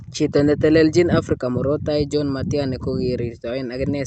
Chito netelelchin Afrika Murot Tai John Matiani kokorirtaen akine